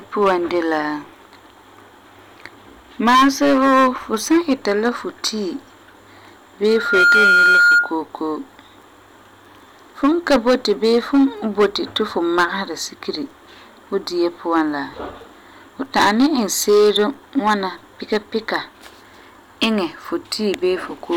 puan de la, magesɛ wuu fu san ita la fu tii bii fu yeti fu nyu la fu kookoo. Fum n ka boti bii fum n boti ti fu magesera sikeri fu dia puan la, fu ta'am ni iŋɛ seerum ŋwana pika pika iŋɛ fu tii bii fu